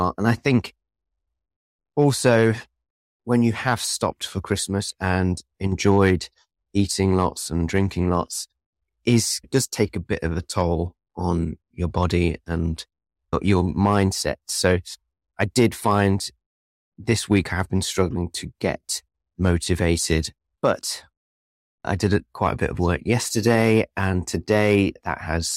And I think also when you have stopped for Christmas and enjoyed eating lots and drinking lots, is does take a bit of a toll on your body and your mindset. So I did find this week I have been struggling to get motivated, but I did quite a bit of work yesterday and today that has